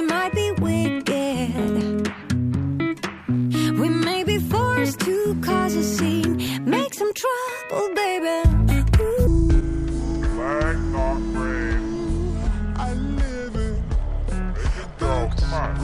might be